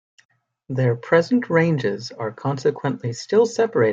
Their present ranges are consequently still separated